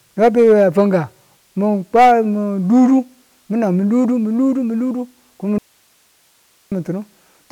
niba be yoyi a fanka min kwa minludu ludu konan muttinu